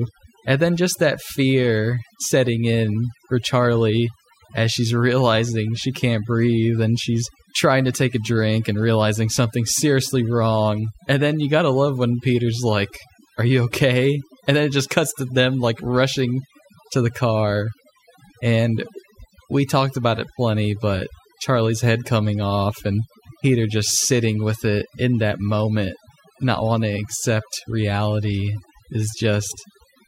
And then just that fear setting in for Charlie as she's realizing she can't breathe and she's trying to take a drink and realizing something's seriously wrong. And then you got to love when Peter's like, Are you okay? And then it just cuts to them like rushing to the car. And we talked about it plenty, but Charlie's head coming off and Peter just sitting with it in that moment, not wanting to accept reality is just